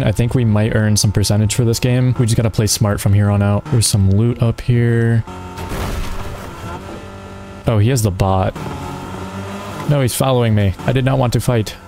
I think we might earn some percentage for this game. We just gotta play smart from here on out. There's some loot up here. Oh, he has the bot. No, he's following me. I did not want to fight.